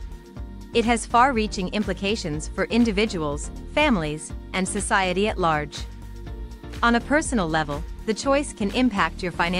It has far-reaching implications for individuals, families, and society at large. On a personal level, the choice can impact your financial